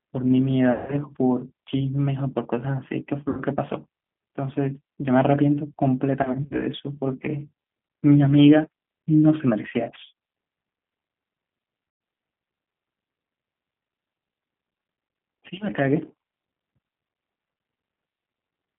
por nimiedades o por chismes o por cosas así, que fue que pasó. Entonces, yo me arrepiento completamente de eso porque mi amiga no se merecía eso. Sí, me cagué.